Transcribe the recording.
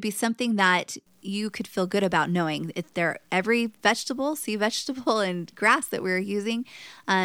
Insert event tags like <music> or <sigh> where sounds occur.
be something that you could feel good about knowing if there every vegetable, sea vegetable, <laughs> and grass that we're using um,